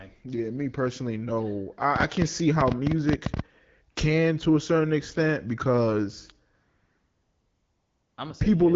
Yeah, me personally, no. I, I can see how music can to a certain extent because people